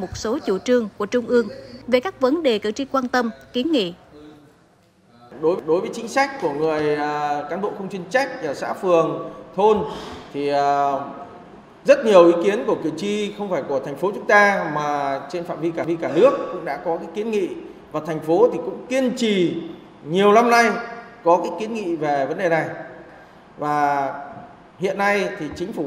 một số chủ trương của Trung ương về các vấn đề cử tri quan tâm, kiến nghị đối với chính sách của người à, cán bộ không chuyên trách ở xã phường thôn thì à, rất nhiều ý kiến của cử tri không phải của thành phố chúng ta mà trên phạm vi cả nước cũng đã có cái kiến nghị và thành phố thì cũng kiên trì nhiều năm nay có cái kiến nghị về vấn đề này và hiện nay thì chính phủ